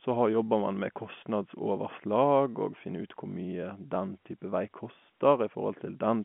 Så har jobber man med kostnadsoverslag og finne ut hvor mye den type vei koster i forhold til den